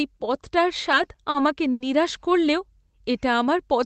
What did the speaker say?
এই পদটার স্বাদ আমাকে নিরাশ করলেও এটা আমার